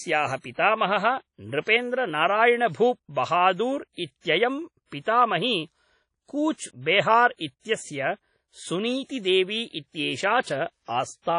तस्याः पितामहः नृपेन्द्र नारायण् भूप् बहादुर् इत्ययंपितामही कूच् बेहार् इत्यस्य सुनीति देवी इत्येषा च आस्ताम्।